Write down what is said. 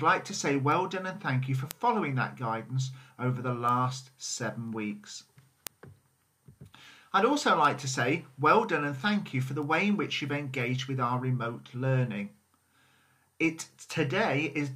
like to say well done and thank you for following that guidance over the last seven weeks. I'd also like to say well done and thank you for the way in which you've engaged with our remote learning. It today is